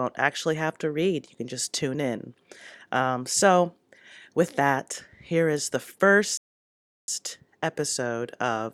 won't actually have to read; you can just tune in. Um, so, with that, here is the first episode of